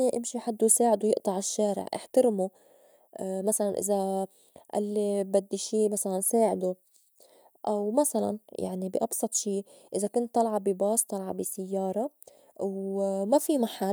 أمشي حدّو ساعدو يقطع الشّارع احترموا مسلاً إذا ألّي بدّي شي مسلاً ساعدو أو مسلاً يعني بي أبسط شي إذا كنت طالعة بي باص طالعة بي سيّارة وما في محل